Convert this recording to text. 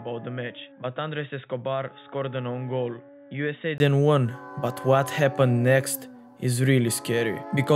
about the match. But Andres Escobar scored an own goal. USA then won, but what happened next is really scary. Because